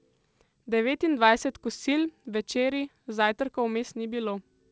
Devetindvajset kosil, večerij, zajtrkov vmes ni bilo.